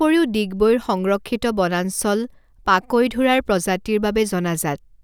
উপৰিও ডিগবৈৰ সংৰক্ষিত বণাঞ্চল পাকৈঢোঁৰাৰ প্ৰজাতিৰ বাবে জনাজাত।